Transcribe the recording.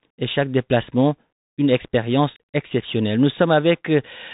et chaque déplacement une expérience exceptionnelle. Nous sommes avec